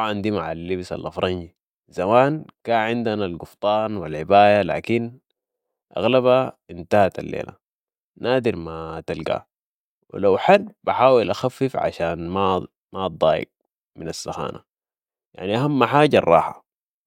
طبعا دي مع اللبس الافرنجي زمان كان عندنا القفطان و العباية لكن اغلبها انتهت الليله نادر ما تلقاها ولو حر بحاول أخفف عشان ما ما أضايق من السخانة يعني أهم حاجة الراحة